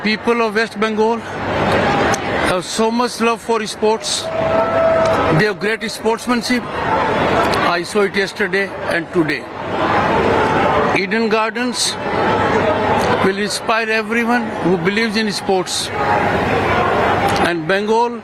People of West Bengal have so much love for sports. They have great sportsmanship. I saw it yesterday and today. Eden Gardens will inspire everyone who believes in sports. And Bengal